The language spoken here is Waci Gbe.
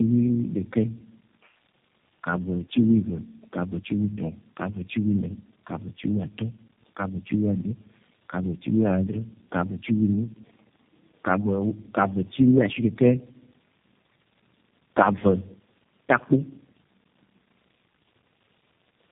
wi ɖekɛ, kave tsi wi ve, kave tsi wi tɔ, kave tsi wi ne, kave tsi wi atɔ̃, kave tsi wi adẽ, kave tsi wi adrẽ, kave tsi wi nyi, kave w- kave tsi wi ashiɖeke, kave takpo,